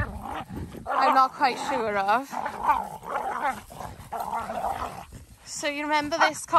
I'm not quite sure of. So you remember this